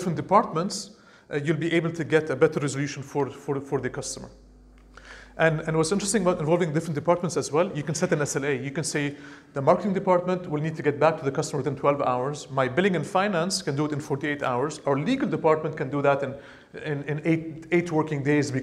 different departments, uh, you'll be able to get a better resolution for, for, for the customer. And, and what's interesting about involving different departments as well, you can set an SLA. You can say, the marketing department will need to get back to the customer within 12 hours. My billing and finance can do it in 48 hours. Our legal department can do that in, in, in eight, eight working days